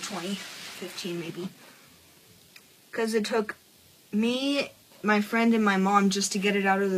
20, 15 maybe. Because it took me, my friend, and my mom just to get it out of the